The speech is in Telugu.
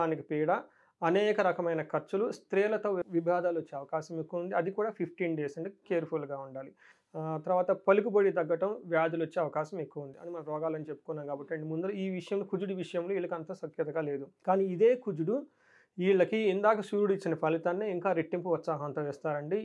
పీడ అనేక రకమైన ఖర్చులు స్త్రీలతో విభేదాలు వచ్చే అవకాశం ఎక్కువ ఉంది అది కూడా ఫిఫ్టీన్ డేస్ అండి కేర్ఫుల్గా ఉండాలి తర్వాత పలుకుబడి తగ్గటం వ్యాధులు వచ్చే అవకాశం ఎక్కువ ఉంది అని మనం రోగాలని చెప్పుకున్నాం కాబట్టి అండి ముందర ఈ విషయంలో కుజుడి విషయంలో వీళ్ళకి అంత సఖ్యతగా లేదు కానీ ఇదే కుజుడు వీళ్ళకి ఇందాక సూర్యుడు ఇచ్చిన ఫలితాన్ని ఇంకా రెట్టింపు ఉత్సాహంతో వేస్తారండి